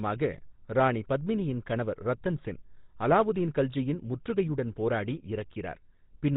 ராணி பத்மினியின் கணவர் ரத்தன் சென் அலாவுதீன் கல்ஜியின் முற்றுகையுடன் போராடி இறக்கிறார்